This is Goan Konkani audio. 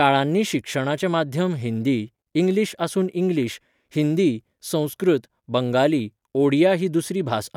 शाळांनी शिक्षणाचें माध्यम हिंदी, इंग्लीश आसून इंग्लीश, हिंदी, संस्कृत, बंगाली, ओडिया ही दुसरी भास